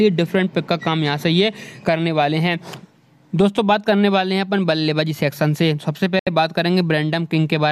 लिए different pick का काम यहाँ से ये करने वाले हैं दोस्तों बात करने वाले हैं अपन बल्लेबाजी सेक्शन से सबसे पहले बात करेंगे ब्रैंडम किंग के बारे